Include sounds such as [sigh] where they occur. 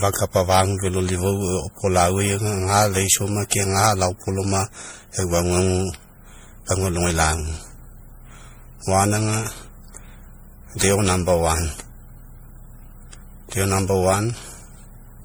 fakapa, fagu velo, lau ifou, opolauai aga, ga laisaoma, ke ga laopolaoma eu aguagu, pagua alogai lagu. [unintelligible] auga, deo, [unintelligible] deo [unintelligible]